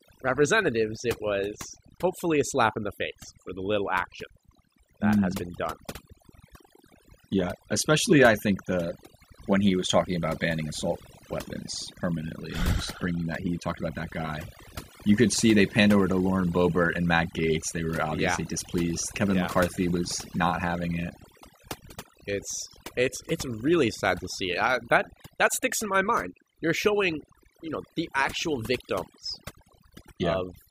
representatives, it was hopefully a slap in the face for the little action that mm. has mm-hmm. been done. Yeah, especially I think the when he was talking about banning assault weapons permanently. And just bringing that, he talked about that guy. You could see they panned over to Lauren Boebert and Matt Gaetz. They were obviously yeah. displeased. Kevin yeah. McCarthy was not having it. It's it's it's really sad to see it. I, that that sticks in my mind. You're showing you know the actual victims yeah. of